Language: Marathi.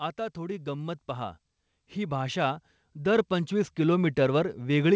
आता थोडी गंमत पहा ही भाषा दर पंचवीस किलोमीटरवर वेगळी